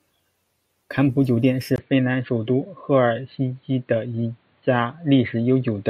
坎普酒店是芬兰首都赫尔辛基的一家历史悠久